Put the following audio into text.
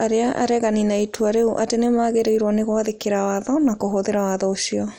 arĩa uregani na itua rĩu atĩ nĩ magĩrĩirũo nĩ gwathĩkĩra watho na kũhũthĩra watho ũcio.